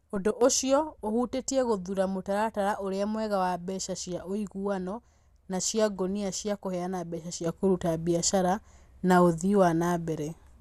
Ũndũ ũcio ũhutĩtie gũthuura mũtaratara ũrĩa mwega wa mbeca cia ũiguano na cia ngunia cia kũheana mbeca cia kũruta biacara na ũthii wa na mbere.